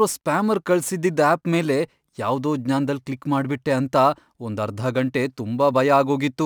Spammer ಕಳ್ಸಿದ್ದಿದ್ app ಮೇಲೆ ಯಾವ್ದೋ ಜ್ಞಾನ್ದಲ್ಲ್ ಕ್ಲಿಕ್ ಮಾಡ್ಬಿಟ್ಟೆ ಅಂತ ಒಂದರ್ಧ ಗಂಟೆ ತುಂಬಾ ಭಯ ಆಗೋಗಿತ್ತು.